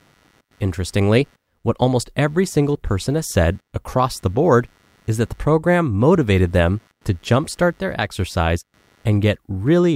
Interestingly, what almost every single person has said across the board is that the program motivated them to jumpstart their exercise and get really,